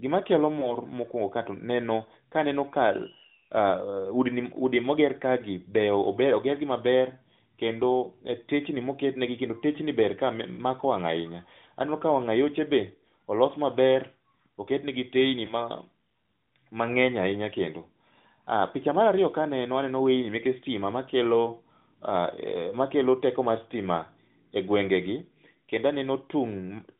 gima kelo mokuongo neno, kaneno ka udi moger kae gi beyo, ogergi maber kendo techni moketnegi gin techni ber kae, mako wang ahinya. Aneno ka wang ayoche be olos maber, oketnegi teyni mangeny ahinya kendo. Picha mar ariyo kaneno aneno weyni meke stima makelo ,makelo teko mar stima e gwenge gi kendo aneno tung,